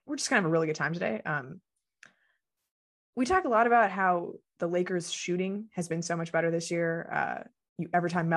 were just kind of a really good time today. Um, we talk a lot about how the Lakers shooting has been so much better this year. Uh, you, every time